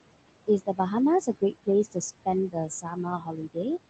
is The Bahamas a great place to spend the summer holiday